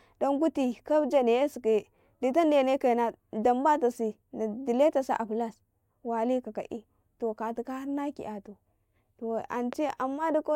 kuti ka janene sakaye dita deneka na damba tasi na dile tasi a fulas welika ka'i to ka tuka harna ki''yatau to ance ote dugo